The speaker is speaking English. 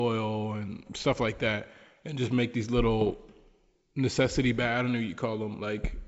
oil, and stuff like that, and just make these little necessity bag. I don't know what you call them, like